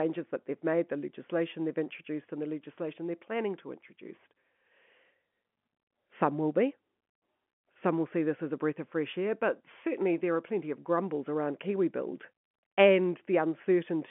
changes that they've made, the legislation they've introduced, and the legislation they're planning to introduce. Some will be. Some will see this as a breath of fresh air, but certainly there are plenty of grumbles around Kiwi Build and the uncertainty